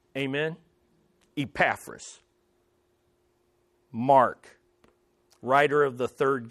Amen? Epaphras, Mark, writer of the third